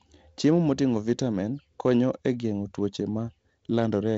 Chiemo moting'o vitamin konyo e geng'o tuoche ma landore